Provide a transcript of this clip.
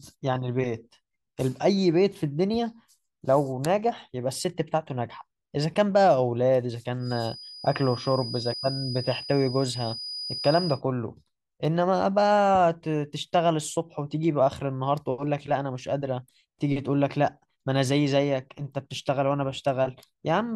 يعني البيت ال- أي بيت في الدنيا لو ناجح يبقى الست بتاعته ناجحة إذا كان بقى أولاد إذا كان أكل وشرب إذا كان بتحتوي جوزها الكلام ده كله إنما بقى ت- تشتغل الصبح وتيجي بآخر النهار تقول لك لا أنا مش قادرة تيجي تقول لك لا ما أنا زي زيك أنت بتشتغل وأنا بشتغل يا عم